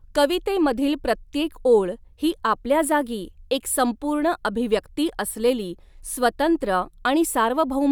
कवितेमधील प्रत्येक ओळ ही आपल्या जागी एक संपूर्ण अभिव्यक्ती असलेली स्वतंत्र आणि सार्वभौम